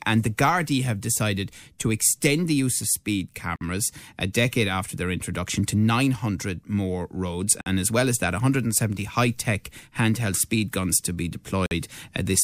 And the Gardaí have decided to extend the use of speed cameras a decade after their introduction to 900 more roads. And as well as that, 170 high tech handheld speed guns to be deployed uh, this